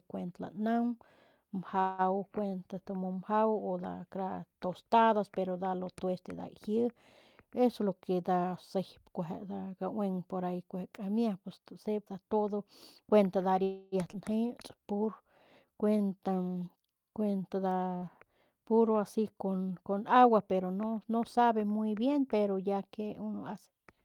kuent nda naung mjau kuent ndu muu mjau u kuent de todo mjau kuent kara tostada pero nda lo tuest e nda laji eso es lo que nda sep nda gaueng kueje porahi kueje kamia pues stasep todo kuent nda riat lanjeuts pur kuent ta kuenta puro asi con agua pero no sabe muy bien pero ya que uno